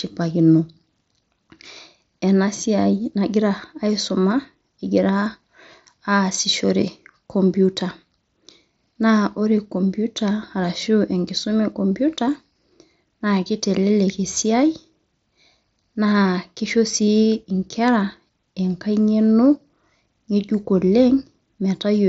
ashipakino enasiai nagira aisuma egira asishore enkomputa na kiteleek esiai na kisho nkera enkae ngeno metayiolo